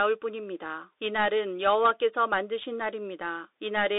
뿐입니다. 이날은 여호와께서 만드신 날입니다. 이날에